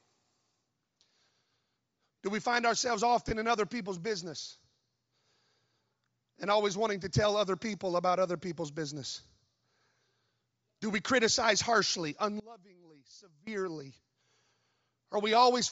that we find ourselves often in other people's business and always wanting to tell other people about other people's business? Do we criticize harshly, unlovingly, severely? Are we always